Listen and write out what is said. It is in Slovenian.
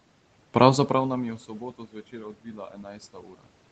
Pravzaprav nam je v soboto zvečer odbila enajsta ura.